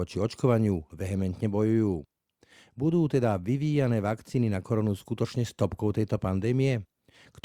voči očkovaniu vehementne bojujú. Budú teda vyvíjane vakcíny na koronu skutočne stopkou tejto pandémie? Kto